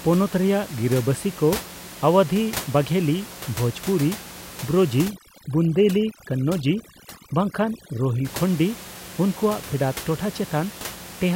ᱯᱚᱱᱚᱛ ᱨᱮᱭᱟᱜ ᱜᱤᱨᱟᱹᱵᱟᱹᱥᱤ ᱠᱚ ᱟᱣᱭᱟᱫᱷᱤ, ᱵᱟᱜᱷᱮᱞᱤ, ᱵᱷᱳᱡᱯᱩᱨᱤ, ᱵᱨᱚᱡᱤ, ᱵᱩᱱᱫᱮᱞᱤ, ᱠᱟᱱᱱᱟᱣᱡᱤ ᱵᱟᱝᱠᱷᱟᱱ ᱨᱳᱦᱤᱞᱠᱷᱚᱱᱰᱤ ᱩᱱᱠᱩᱣᱟᱜ ᱯᱷᱮᱰᱟᱛ ᱴᱚᱴᱷᱟ ᱪᱮᱛᱟᱱ ᱴᱮᱦᱟᱴ